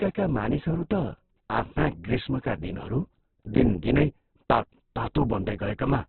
मानिसहरू त आफ्ना ग्रीष्मका दिनहरू दिनदिनै तात्तातो बन्दै गएकामा